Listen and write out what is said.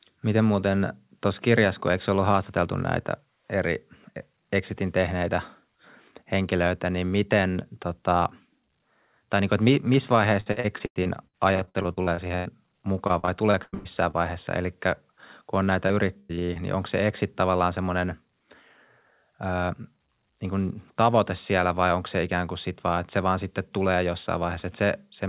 Miten muuten tuossa kirjassa, kun eikö ollut haastateltu näitä eri e- exitin tehneitä – henkilöitä, niin miten tota, tai niin kuin, että missä vaiheessa se exitin ajattelu tulee siihen mukaan vai tuleeko se missään vaiheessa? Eli kun on näitä yrittäjiä, niin onko se exit tavallaan semmoinen öö, niin kuin tavoite siellä vai onko se ikään kuin sit vaan, että se vaan sitten tulee jossain vaiheessa. Että se, se